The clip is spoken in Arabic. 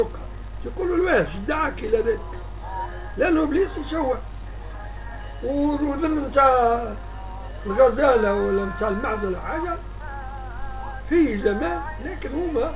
شكرا يقول الواش دعك إلى ذلك لأنه إبليس يشوه والأذن نتاع الغزالة ولا نتاع المعزة حاجة فيه جمال لكن هما